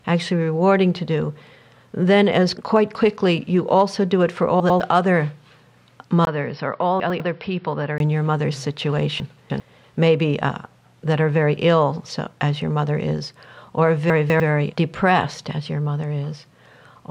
actually rewarding to do, then as quite quickly you also do it for all the other mothers or all the other people that are in your mother's situation, maybe uh, that are very ill, so as your mother is, or very very depressed as your mother is,